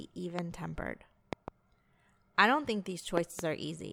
even tempered? I don't think these choices are easy,